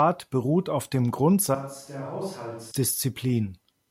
Rat beruht auf dem Grundsatz der Haushaltsdisziplin.